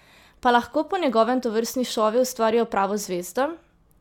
Pa lahko po njegovem tovrstni šovi ustvarijo pravo zvezdo?